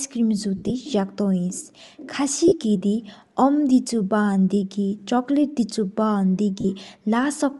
ཨེའི་སི་ཀྲི་ུམ་ཟོ་ཡེེ་གི་ཟོ་གཏོ་བརེ། ཁ་སི་གི་ ཌིའོམ་ དི་ཆུ་བཀྲེ་གི་ ཆོཀ་ལེའི་ཌི་ཆོུ་བཀྲེ་གི་